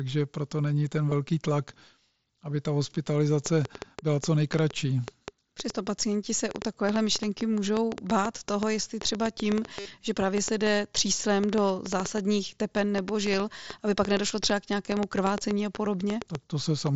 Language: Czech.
takže proto není ten velký tlak, aby ta hospitalizace byla co nejkratší. Přesto pacienti se u takovéhle myšlenky můžou bát toho, jestli třeba tím, že právě se jde tříslem do zásadních tepen nebo žil, aby pak nedošlo třeba k nějakému krvácení a podobně? Tak to se